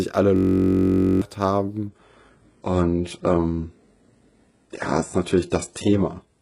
sich alle haben und ähm, ja, ist natürlich das Thema.